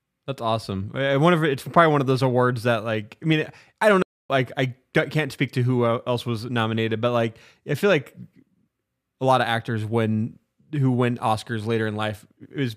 That's awesome. it's probably one of those awards that, like, I mean, I don't like, I can't speak to who uh, else was nominated, but like, I feel like a lot of actors when who win Oscars later in life is